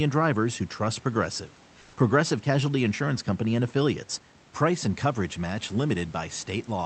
drivers who trust Progressive. Progressive Casualty Insurance Company and Affiliates. Price and coverage match limited by state